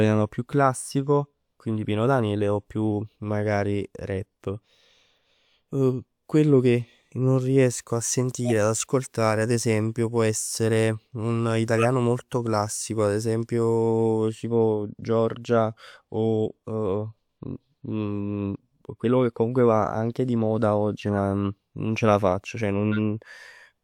Più classico quindi Pino Daniele, o più magari rap. Quello che non riesco a sentire, ad ascoltare per esempio può essere un italiano molto classico, ad esempio tipo Giorgia, o quello che comunque va anche di moda oggi, ma non ce la faccio, ceh nun